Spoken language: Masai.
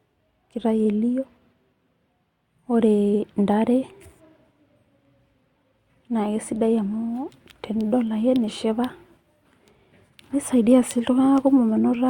kitayu elio ore intare naa kesidai amuu tenidol ake nishipa, nisaidi a sii ltung'ana kumok menoto